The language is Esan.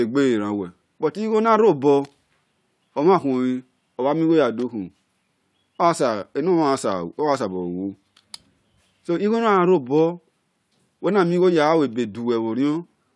egbe ghi ran wel but igho na robor omhan na gha khuo-mhin enomhan, oyan sabor wu- so igho nu gha robor-wel na sabor gha mi gho ya-ghaluebe duwel bho rion